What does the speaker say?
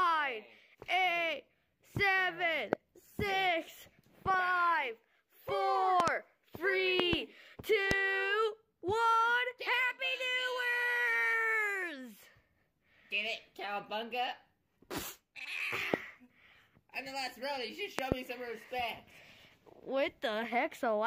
nine, eight, seven, six, five, four, three, two, one. Happy New Year's! Get it, cowabunga? I'm the last rodent. You should show me some respect. What the heck's the